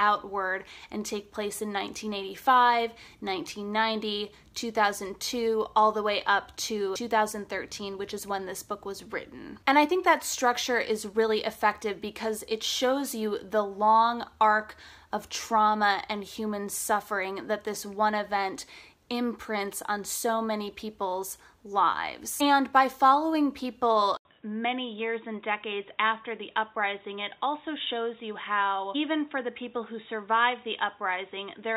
outward and take place in 1985, 1990, 2002 all the way up to 2013, which is when this book was written. And I think that structure is really effective because it shows you the long arc of trauma and human suffering that this one event imprints on so many people's lives. And by following people many years and decades after the uprising, it also shows you how, even for the people who survive the uprising, their